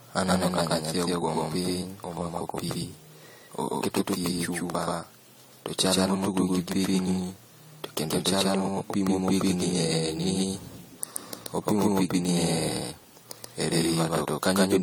aneno ka nyathi ogwom piny. Omako pi, oketo pi e chupa to chal ma otugo gi pigni, to kendo chal ma opimo pigni e nini opimo pigni e river to kanyo